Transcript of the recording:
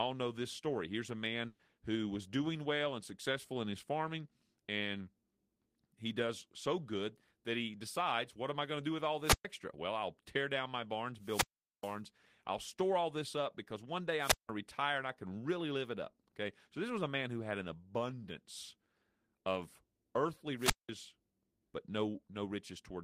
all know this story. Here's a man who was doing well and successful in his farming, and he does so good that he decides, what am I going to do with all extra? Well, I'll tear down my barns, barns. I'll store all this up because one day to retire and I can really live it up. Okay. So this was a man who had an abundance of earthly riches, but no no riches toward